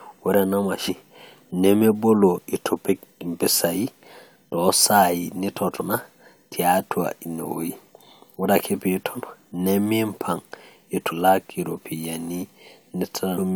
ore ena mashini nemebolo eitu ipik impisai too sai nitotona tiatua ine wueji. ore eka pee iton nemimpapng' eitu ilak iropiyiani nitotona